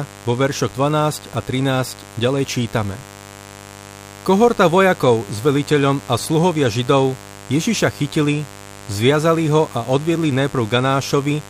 vo veršoch 12 a 13 ďalej čítame. Kohorta vojakov s veliteľom a sluhovia Židov Ježiša chytili, zviazali ho a odviedli najprv Ganášovi,